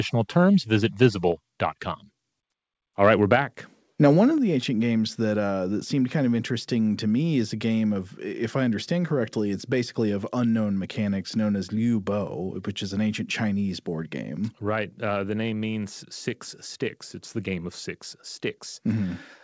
additional terms, visit visible.com. All right, we're back. Now, one of the ancient games that uh, that seemed kind of interesting to me is a game of, if I understand correctly, it's basically of unknown mechanics known as Liu Bo, which is an ancient Chinese board game. Right. Uh, the name means six sticks. It's the game of six sticks. Mm-hmm.